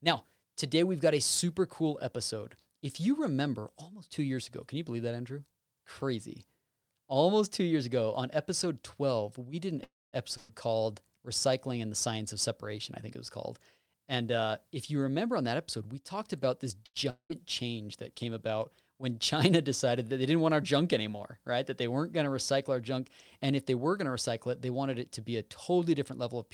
Now, today we've got a super cool episode. If you remember, almost two years ago, can you believe that, Andrew? Crazy. Almost two years ago, on episode 12, we did an episode called Recycling and the Science of Separation, I think it was called. And uh, if you remember on that episode, we talked about this giant change that came about when China decided that they didn't want our junk anymore, right? That they weren't going to recycle our junk. And if they were going to recycle it, they wanted it to be a totally different level of